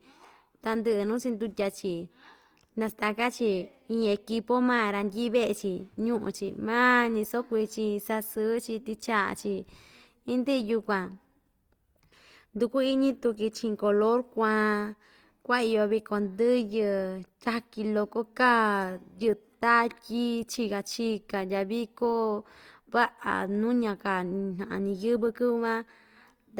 tandɨꞌɨ nuu chindutya‑chi nastaka‑chi iin equipu maa randɨꞌɨ veꞌe‑chi ñuꞌu‑chi maa‑ñi soo kuichin sasɨɨ‑chi tɨchaꞌa‑chi indɨꞌɨ yukuan ndukuꞌun iñi tuku chiꞌin color kuan kuaꞌa iyo viko ndɨyɨ tyaki loko kaa yɨꞌɨ tatyi chiꞌka chika ndyaa viko vaꞌa nuña kaa ñiyɨ́vɨ́ kɨ́vɨ́ van